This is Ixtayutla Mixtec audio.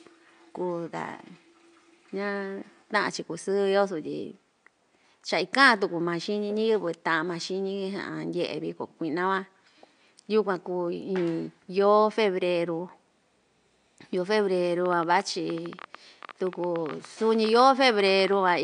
kuu ta ña ta'an‑chi kusɨɨ‑yo sutyi cha ikaan tuku maa xiñi ñiyɨvɨ ta'an maa xiñi ndye'e viko kui'na van yukuan kuu iin yoo febreru, yoo febreru van vachi tuku suñi yoo febreru van